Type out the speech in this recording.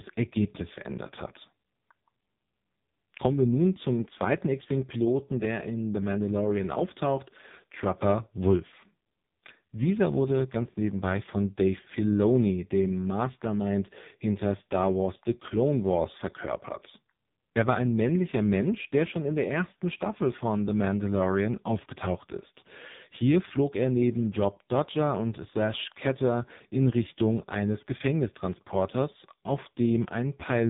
Ergebnis verändert hat. Kommen wir nun zum zweiten X-Wing-Piloten, der in The Mandalorian auftaucht, Trapper Wolf. Dieser wurde ganz nebenbei von Dave Filoni, dem Mastermind hinter Star Wars The Clone Wars, verkörpert. Er war ein männlicher Mensch, der schon in der ersten Staffel von The Mandalorian aufgetaucht ist. Hier flog er neben Job Dodger und Sash Ketter in Richtung eines Gefängnistransporters, auf dem ein